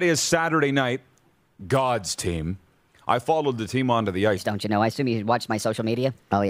is Saturday night, God's team. I followed the team onto the ice, don't you know? I assume you watched my social media. Oh, yeah.